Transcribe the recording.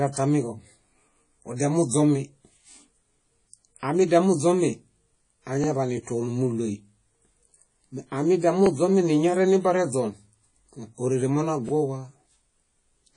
Wátiriġatamiġom, odiamuźomi. Amidiamuźomi, añaḃanituo númuloy. Meamidiamuźomi niñarenibareźon, órere monaguowa.